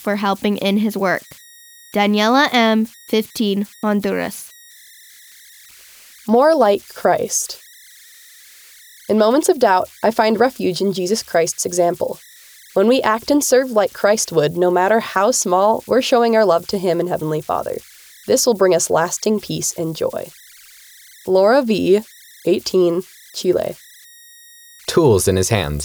for helping in His work. Daniela M., 15, Honduras. More like Christ. In moments of doubt, I find refuge in Jesus Christ's example. When we act and serve like Christ would, no matter how small, we're showing our love to Him and Heavenly Father. This will bring us lasting peace and joy. Laura V., 18, Chile. Tools in his hands.